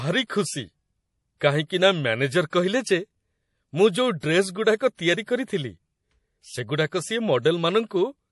ଭାରି ଖୁସି, କାହିଁକିନା ମ୍ୟାନେଜର କହିଲେ ଯେ ମୁଁ ଯୋଉ ଡ୍ରେସ୍‌ଗୁଡ଼ାକ ତିଆରି କରିଥିଲି, ସେଗୁଡ଼ାକ ସିଏ ମଡ଼େଲମାନଙ୍କୁ